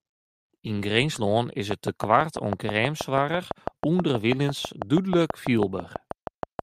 Yn Grinslân is it tekoart oan kreamsoarch ûnderwilens dúdlik fielber.